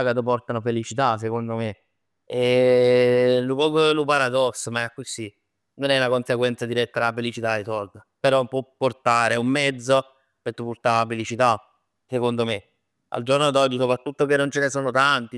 cà t' portan felicità secondo me. è nu poc nu paradoss, ma è accussì. Non è 'na conseguenza diretta dà felicità 'e sord. Però può portare, è un mezzo p' t' purtà 'a felicità. Secondo me. Al giorno d'oggi soprattutto che non ce ne sono tanti,